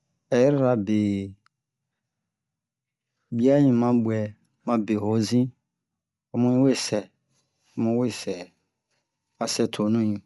hɛr la be ɓwaɲu ma ɓwɛ ma behozin mu'in we sɛ mu'in we sɛ a sɛ tonu yi